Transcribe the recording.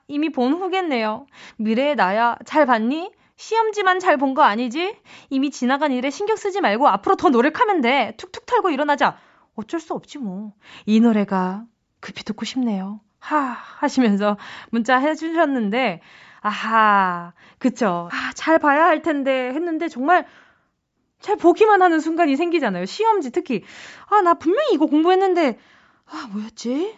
이미 본 후겠네요. 미래의 나야 잘 봤니? 시험지만 잘 본 거 아니지? 이미 지나간 일에 신경 쓰지 말고 앞으로 더 노력하면 돼. 툭툭 털고 일어나자. 어쩔 수 없지 뭐. 이 노래가 급히 듣고 싶네요. 하 하시면서 문자 해주셨는데 아하 그쵸. 아, 잘 봐야 할 텐데 했는데 정말 잘 보기만 하는 순간이 생기잖아요. 시험지 특히 아 나 분명히 이거 공부했는데 아, 뭐였지?